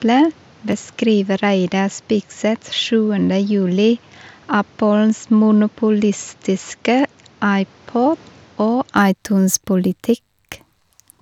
beskriver Reidar Spigseth 7. juli Apples monopolistiske iPod- og iTunes-politikk.